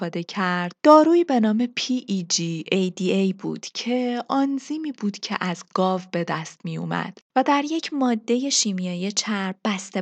کرد دارویی به نام PEG ADA بود که آنزیمی بود که از گاو به دست می اومد و در یک ماده شیمیایی چرب بسته